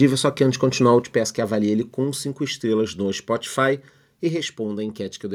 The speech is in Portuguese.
só que antes de continuar, eu te peço que avalie ele com cinco estrelas no Spotify e responda a enquete que eu